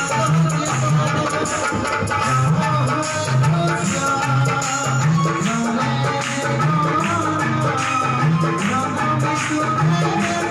Thank you.